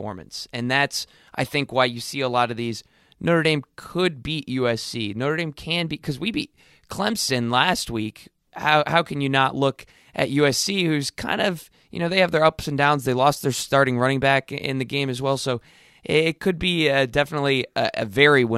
performance. And that's I think why you see a lot of these. Notre Dame could beat USC. Notre Dame can beat because we beat Clemson last week. How how can you not look at USC, who's kind of you know they have their ups and downs. They lost their starting running back in the game as well, so it could be uh, definitely a, a, very